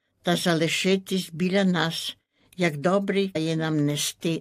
та залишитись біля нас, як добрий нам нести